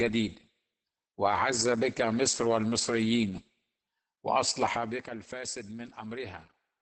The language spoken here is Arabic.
الجديد واعز بك مصر والمصريين واصلح بك الفاسد من امرها